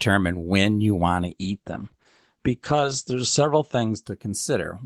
determine when you want to eat them because there's several things to consider.